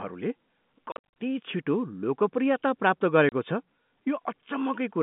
कति छिटो लोकप्रियता प्राप्त गरेको छ, यो अचम्मकै